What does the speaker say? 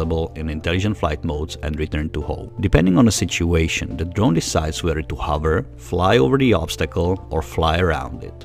available in intelligent flight modes and return to home. Depending on the situation, the drone decides whether to hover, fly over the obstacle or fly around it.